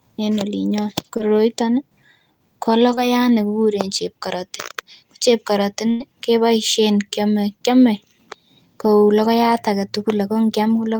en olinyon ,ko logoiyat nekikuren chekoroti ako chepkoroti ini kebaishen kiame nkoublogoiyat agetugul Kole kongia KO